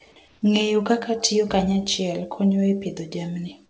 Ng'eyo kaka tiyo kanyachiel konyo e pidho jamni.